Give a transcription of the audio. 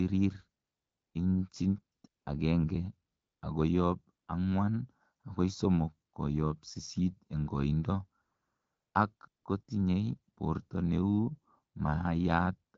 kobirir, inchit agengei koyob anguan agoi somok koyob sisit en koindo, ak kotinyei borto neu maayat